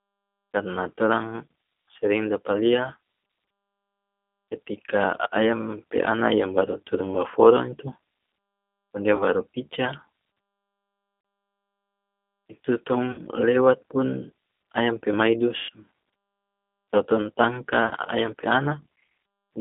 Karna torang sering dapa lia ketika ayam pe ana yang baru turung baforo itu kong dia baru pica itu tong lewat pun ayam pe mai dusu tong tangka ayam pe ana